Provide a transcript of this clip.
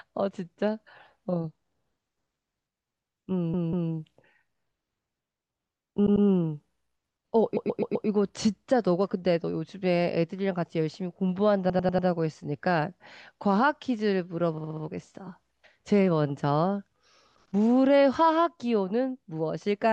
어 진짜? 어. 음. 음. 어 이거 진짜 너가 근데 너 요즘에 애들이랑 같이 열심히 공부한다고 했으니까 과학 퀴즈를 물어보겠어. 제일 먼저 물의 화학 기호는 무엇일까요?